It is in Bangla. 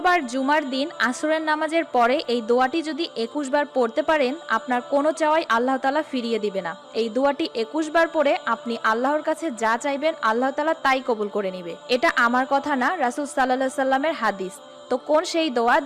জুমার দিন আসরের নামাজের পরে এই দোয়াটি যদি একুশ বার পড়তে পারেন আপনার কোনো চাওয়াই আল্লাহ তালা ফিরিয়ে দিবে না এই দোয়াটি একুশ বার পড়ে আপনি আল্লাহর কাছে যা চাইবেন আল্লাহ তালা তাই কবুল করে নিবে এটা আমার কথা না রাসুল সাল্লা সাল্লামের হাদিস তো কোন সেই দোয়া